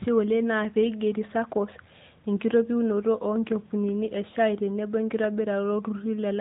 oleng naa peigeri SACCOS, enkitopiunoto oo nkapunini e shaai tenebo enktobirata oo iltururi loo